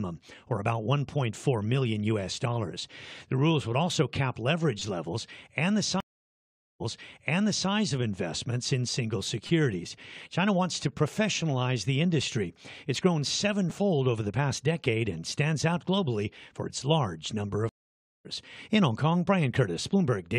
or about 1.4 million US dollars. The rules would also cap leverage levels and the size of investments in single securities. China wants to professionalize the industry. It's grown sevenfold over the past decade and stands out globally for its large number of players. In Hong Kong, Brian Curtis, Bloomberg